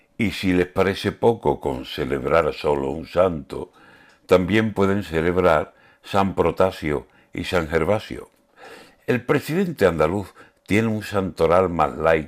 y si les parece poco con celebrar solo un santo, también pueden celebrar San Protasio y San Gervasio. El presidente andaluz tiene un santoral más laico